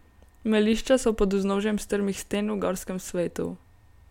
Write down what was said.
Melišča so pod vznožjem strmih sten v gorskem svetu.